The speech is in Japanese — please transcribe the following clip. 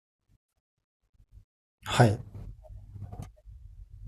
はい。